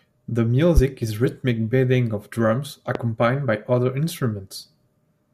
The music is rhythmic beating of drums accompanied by other instruments.